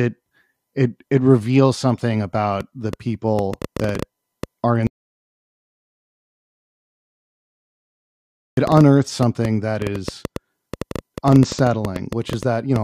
it it it reveals something about the people that are in it unearths something that is unsettling, which is that you